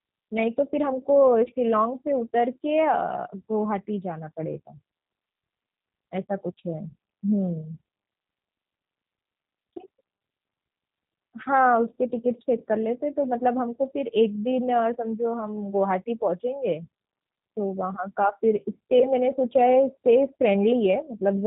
नहीं तो फिर हमको शिलोंग से उतर के अ, गुवाहाटी जाना पड़ेगा ऐसा कुछ है हम्म हाँ उसके टिकट्स चेक कर लेते तो मतलब हमको फिर एक दिन अ, समझो हम गुवाहाटी पहुंचेंगे तो वहाँ का फिर स्टे मैंने सोचा है स्टे फ्रेंडली है मतलब